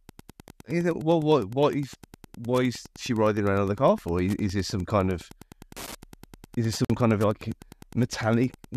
you think, well, what, what is, why is she riding around on the car for? Is, is this some kind of, is this some kind of like metallic,